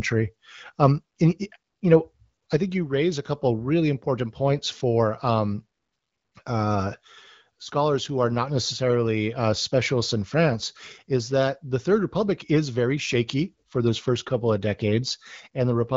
country. Um, and, you know I think you raise a couple really important points for um, uh, scholars who are not necessarily uh, specialists in France is that the Third Republic is very shaky for those first couple of decades, and the